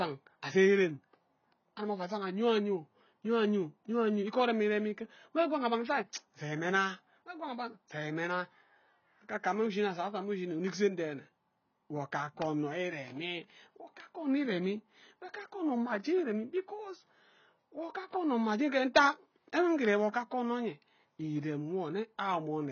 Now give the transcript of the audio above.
ivan abai ren amina we jaga yo a yo yo ayo igaha ebhe agbibi mme ngwang enmang zai mme nna akaka mme ushin asasame ushin unik seen dene ub kake onne ire-mi wo kake onno ire mi wo kake anno mma jeni iremi because wo kake onno mma jeni iremi mme nta enwe ghe irem wo kake onno enyen irem wo nne uwo mme onno